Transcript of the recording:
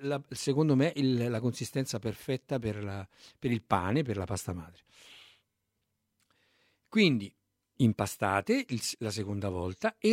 la, secondo me, il, la consistenza perfetta per, per il pane, per la pasta madre. Quindi impastate il, la seconda volta e